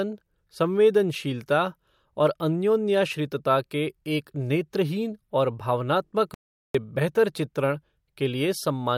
संवेदनशीलता और अन्योन्याश्रितता के एक नेत्रहीन और भावनात्मक से बेहतर चित्रण" के लिए सम्मानित